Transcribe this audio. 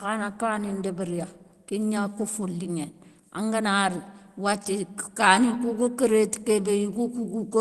ankhana kani ndébériya, ké gna kofo liŋéni, angana ri wathia kani kou ga kéré ti kébé yougou kouga